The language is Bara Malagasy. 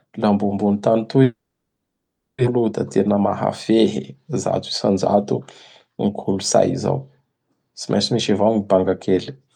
Laha mbô ambony tany toy, olo da tena mahafehy zato isan-jato gny kolotsay izao. Tsy maintsy misy avao gny banga kely.